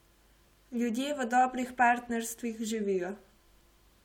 Ljudje v dobrih partnerstvih živijo.